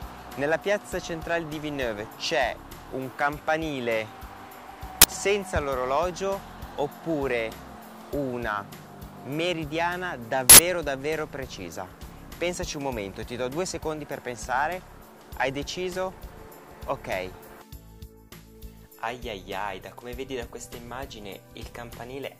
Nella piazza centrale di Villeneuve c'è un campanile senza l'orologio oppure una meridiana davvero davvero precisa? Pensaci un momento, ti do due secondi per pensare. Hai deciso? Ok, ai ai ai, da come vedi da questa immagine il campanile